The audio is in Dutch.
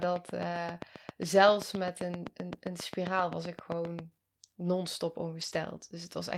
dat eh, zelfs met een, een, een, spiraal was ik gewoon non-stop ongesteld. Dus het was